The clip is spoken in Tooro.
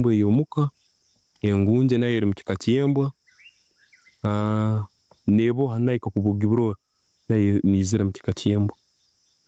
Embwa eyo muka, engunju nayo eri mukiika ekyembwa, neboha nayo kakuba ogirora, naayo neyiziira omukiika kyembwa.